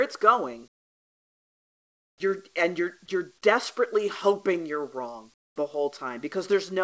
it's going. You're and you're you're desperately hoping you're wrong the whole time because there's no